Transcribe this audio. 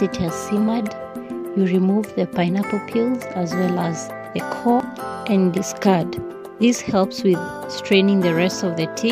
it has simmered, you remove the pineapple peels as well as the core and discard. This helps with straining the rest of the tea